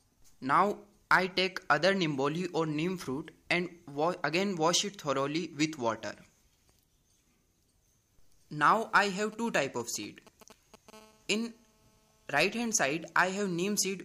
Now I take other nimboli or neem fruit and wa again wash it thoroughly with water. Now I have two type of seed. In right hand side I have neem seed